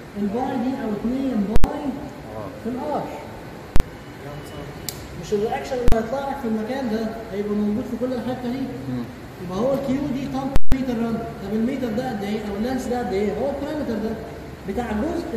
الباي دي او 2 باي في الار مش الرياكشن اللي هيطلع لك في المكان ده هيبقى موجود في كل الحته دي يبقى هو الكيو دي طن بير متر رن طب الميتر ده قد ايه او اللانس ده قد ايه هو البريمتر ده بتاع جزء